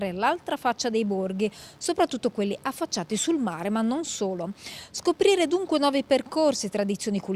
l'altra faccia dei borghi, soprattutto quelli affacciati sul mare, ma non solo. Scoprire dunque nuovi percorsi, tradizioni